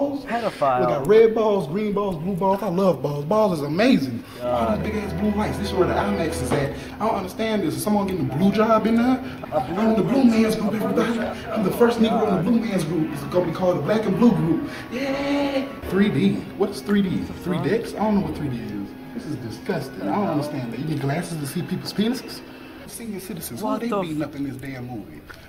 Pedophile. We got red balls, green balls, blue balls. I love balls. Balls is amazing. God. All these big ass blue lights. This is where the IMAX is at. I don't understand this. Is someone getting a blue job in there? A blue, the blue man's gonna I'm the first Negro in the Blue Man's group. It's gonna be called the Black and Blue Group. Yeah. 3D. What is 3D? Three dicks? I don't know what 3D is. This is disgusting. I don't understand that. You need glasses to see people's penises? Senior citizens, what why are they beating up in this damn movie?